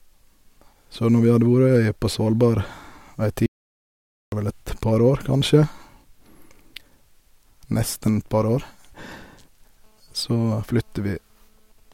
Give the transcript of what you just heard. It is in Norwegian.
Så når vi hadde vore i på Svalbard ei tid, vel et par år, kanskje, nesten et par år, så flytta vi